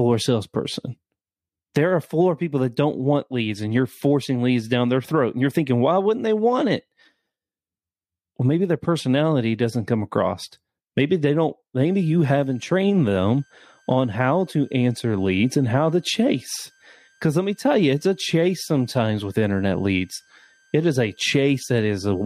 floor salesperson. There are floor people that don't want leads, and you're forcing leads down their throat, and you're thinking, why wouldn't they want it? well, maybe their personality doesn't come across. Maybe they don't, maybe you haven't trained them on how to answer leads and how to chase. Because let me tell you, it's a chase sometimes with internet leads. It is a chase that is a